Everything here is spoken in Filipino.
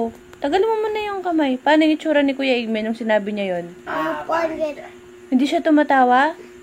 Tagal mo muna yung kamay. Paano yung itsura ni Kuya Igme nung sinabi niya yon? Papainit. Hindi siya tumatawa?